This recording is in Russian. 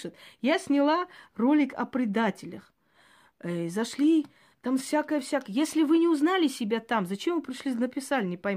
Я сняла ролик о предателях. Э, зашли, там всякое-всякое. Если вы не узнали себя там, зачем вы пришли, написали, не пойму.